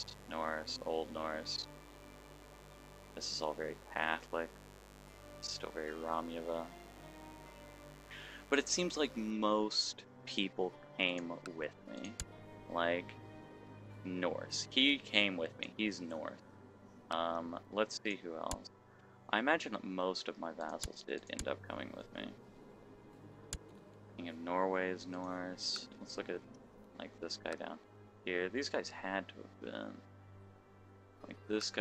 Norse, Old Norse. This is all very Catholic. Still very Romuva. But it seems like most people came with me. Like, Norse. He came with me. He's North. Um, let's see who else. I imagine that most of my vassals did end up coming with me. King of Norway is Norse. Let's look at, like, this guy down here. These guys had to have been. Like, this